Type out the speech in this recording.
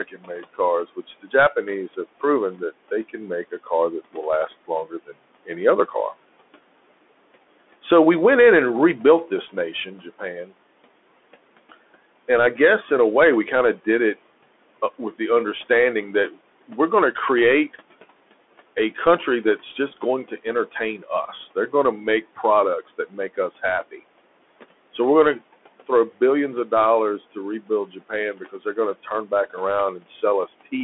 made cars, which the Japanese have proven that they can make a car that will last longer than any other car. So we went in and rebuilt this nation, Japan. And I guess in a way, we kind of did it uh, with the understanding that we're going to create a country that's just going to entertain us. They're going to make products that make us happy. So we're going to throw billions of dollars to rebuild Japan because they're going to turn back around and sell us